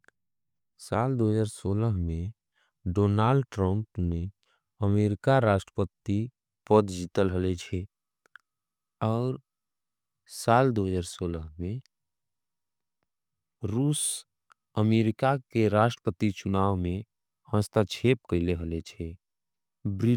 साल में Donald Trump में अमेरिका राश्टपत्ती पद जीतल होले छे और साल में रूस, अमेरिका के राश्टपत्ती चुनाओं में हंस्ता छेब केले होले छे